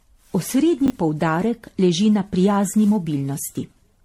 Osrednji poudarek leži na prijazni mobilnosti.